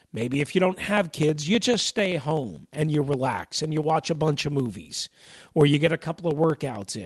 Maybe if you don't have kids, you just stay home and you relax and you watch a bunch of movies or you get a couple of workouts in.